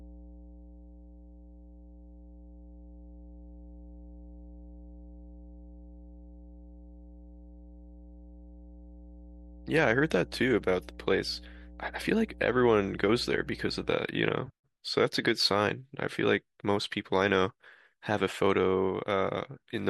Yeah, I heard that too about the place. I I feel like everyone goes there because of that, you know. So that's a good sign. I feel like most people I know have a photo uh in the